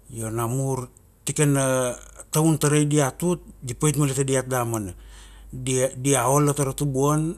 Io namur, tikana, taun tarai dia tut, di pait mule tadiat damana. Dia, dia olo mule tara tubuan,